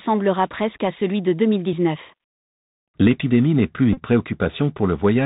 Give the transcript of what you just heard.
ressemblera presque à celui de 2019. L'épidémie n'est plus une préoccupation pour le voyage